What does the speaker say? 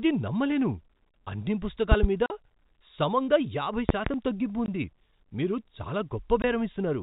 ఇది నమ్మలేను! అన్ని పుస్తకాల మీద సమంగా యాభై శాతం తగ్గింపు ఉంది. మీరు చాలా గొప్ప బేరం ఇస్తున్నారు.